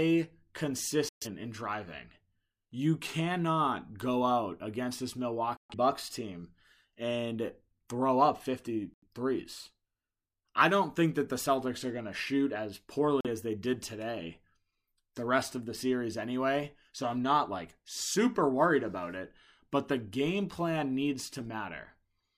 consistent in driving you cannot go out against this Milwaukee Bucks team and throw up 50 threes. I don't think that the Celtics are going to shoot as poorly as they did today the rest of the series anyway. So I'm not like super worried about it, but the game plan needs to matter.